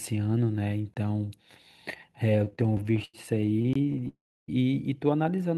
iniciando, né? Então é, eu tenho visto isso aí e, e tô analisando,